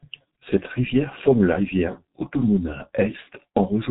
Cette rivière forme la rivière Otomona Est en rejoignant